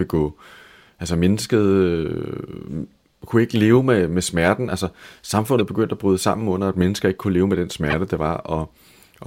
begå, altså mennesket, øh, kunne ikke leve med, med smerten. Altså, samfundet begyndte at bryde sammen under, at mennesker ikke kunne leve med den smerte, det var at,